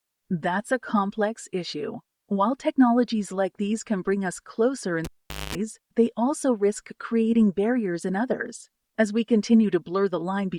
That's a complex issue. While technologies like these can bring us closer in ways, they also risk creating barriers in others. As we continue to blur the line